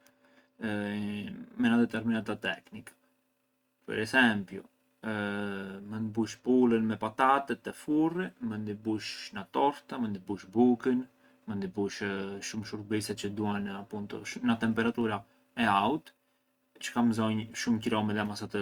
me na determinata tecnica per esempiu mënd bush pulën me patatet te furri, mënd i bush na torta, mënd i bush bukë, mënd i bush shumë shurbise çë duan appuntu na temperatura e aut çë kanë mboznjë shumë qëro midhema sa të